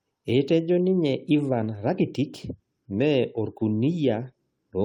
etejo ninye Ivan rakitik me okruniyia